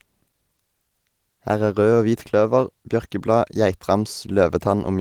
Her er rød og hvit kløver, bjørkeblad, geitrams, løvetann og